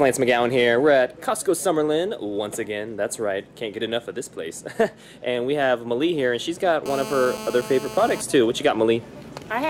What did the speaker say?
Lance McGowan here. We're at Costco Summerlin once again. That's right, can't get enough of this place. and we have Malie here, and she's got one of her other favorite products too. What you got, Malie? I